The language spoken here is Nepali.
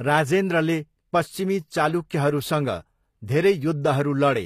राजेन्द्रले पश्चिमी चालुक्यहरूसँग धेरै युद्धहरू लडे।